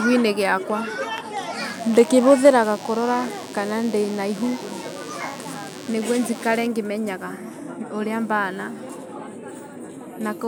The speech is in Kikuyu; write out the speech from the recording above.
gĩcigu-inĩ gĩakwa, ndĩkĩbũthĩraga kũrora kana ndĩna ihu, nĩguo njikare ngĩmenyaga ũrĩa mbana na